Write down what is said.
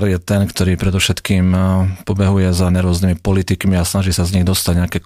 je ten, ktorý predovšetkým eh, pobehuje za nerôznymi politikmi a snaží sa z nich dostať nejaké